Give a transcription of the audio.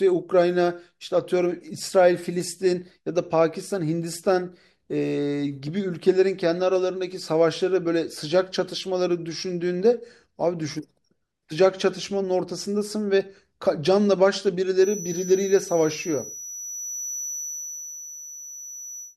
Ukrayna işte atıyorum İsrail Filistin ya da Pakistan Hindistan e, gibi ülkelerin kendi aralarındaki savaşları böyle sıcak çatışmaları düşündüğünde abi düşün sıcak çatışmanın ortasındasın ve ka- canla başla birileri birileriyle savaşıyor.